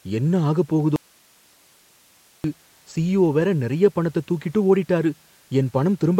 என்ன ஆகப்போகுதோ, சிஇஓ வேற நறைய பணத்தை தூக்கிட்டு ஓடிட்டாரு, என் பணம் திரும்ப